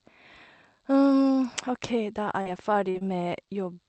OK, da er jeg ferdig med jobben.